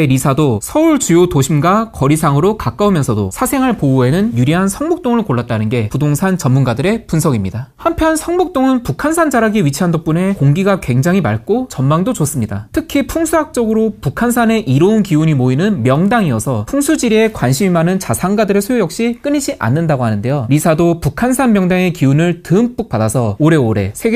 리사도 서울 주요 도심과 거리상으로 가까우면서도 사생활 보호에는 유리한 성북동을 골랐다는 게 부동산 부동산 전문가들의 분석입니다. 한편 성북동은 북한산 자락이 위치한 덕분에 공기가 굉장히 맑고 전망도 좋습니다. 특히 풍수학적으로 북한산의 이로운 기운이 모이는 명당이어서 풍수지리에 관심이 많은 자산가들의 소요 역시 끊이지 않는다고 하는데요. 리사도 북한산 명당의 기운을 듬뿍 받아서 오래오래